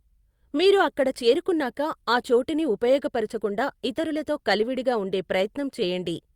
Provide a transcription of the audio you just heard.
మీరు అక్కడ చేరుకున్నాక, ఆ చోటుని ఉపయోగపరచుకుంటూ ఇతరులతో కలివిడిగా ఉండే ప్రయత్నం చేయండి.